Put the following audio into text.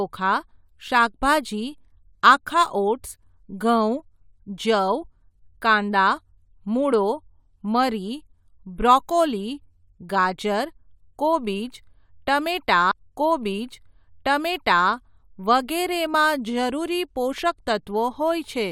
ચોખા, શાકભાજી, આખા ઓટ્સ, ઘઉં, જવ, કાંદા, મૂળો, મરી, બ્રોકોલી, ગાજર, કોબીજ, ટમેટાં વગેરેમાં જરૂરી પોષક તત્વો હોય છે.